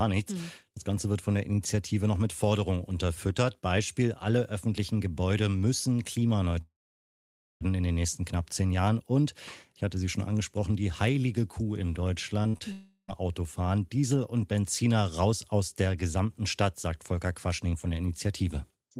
nichts. Mhm. Das Ganze wird von der Initiative noch mit Forderungen unterfüttert. Beispiel, alle öffentlichen Gebäude müssen klimaneutral werden in den nächsten knapp zehn Jahren. Und, ich hatte sie schon angesprochen, die heilige Kuh in Deutschland, Thema Autofahren, Diesel und Benziner raus aus der gesamten Stadt, sagt Volker Quaschning von der Initiative. Entsetzen.